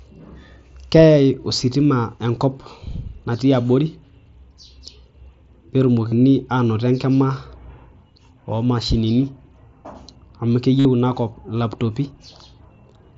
Keeyai ositima enkop natii abori netumokini aanoto enkima oomashinini amu keyieu ina kop ilaptopi